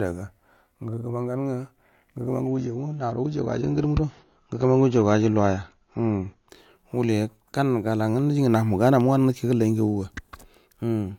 gəman gan ngə lugu aju ngərəm agə gə mangə weyaga aji luwaya ən uliya gananə gal ngə